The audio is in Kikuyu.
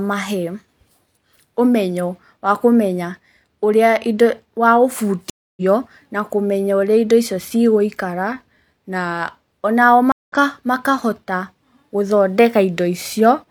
ĩramahe ũmenyo wa kũmenya ũrĩa indo, wa gũbundithio, na kũmenya ũrĩa indo icio cigũikara, na onao makahota gũthondeka indo icio,